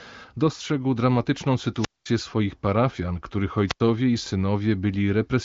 dostrzegł dramatyczną sytuację swoich parafian, których ojcowie i synowie byli